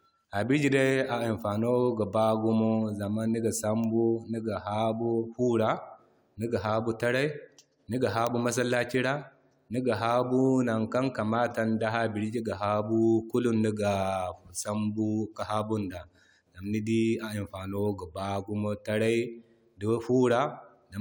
Habirji day a imfano ga ba gumo zama niga sambu niga haabu fura niga haabu taray niga haabu masallaci ra niga haabu nankan kamatan da habirji ga habu kulu niga sambu ka haabunda. Zama ni dii a imfano ga baa gumo taray da furay da